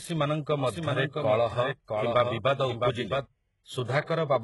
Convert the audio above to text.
ଗ୍ରାମବାସୀମାନଙ୍କ ମଧ୍ୟରେ, କଳହ, କିମ୍ବା ବିବାଦ ଉପୁଜିଲେ, ସୁଧାକର ବାବୁ